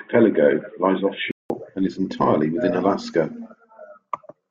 Archipelago lies offshore and is entirely within Alaska.